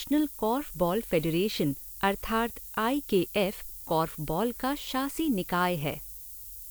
Korfball federation अर्थात I K F korfball का शासी निकाय है।